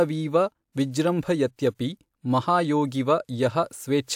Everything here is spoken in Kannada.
ವಿಜೃಂಭಯತ್ಯಪಿ ಮಹಾಯೋಗೀವ ಯಃ